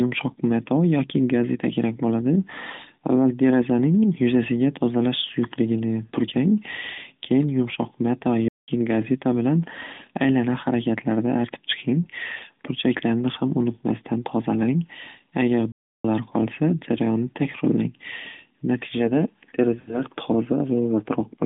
yumshoq mato yoki gazeta kerak bo'ladi. Avval derazaning yuzasiga tozalash suyuqligini purkang, keyin yumshoq mato yoki gazeta bilan aylana harakatlarda artib chiqing. Burchaklarni ham unutmasdan tozalang. Agar dog'lar qolsa jarayonni takrorlang. Natijada derazalar toza va yaltiroq